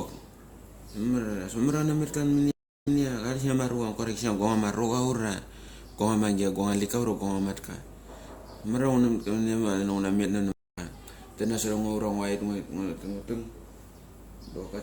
ambas mamar. ambas mamar ia kamamet klan mania, da ka kisnia ama arucha ngu kuaria kisnia gongama rocha ura gangama agia gongama alika ura gongama matka. Mamar nguna met namat ka katet nasorango ura nguaret ngu tak dok katat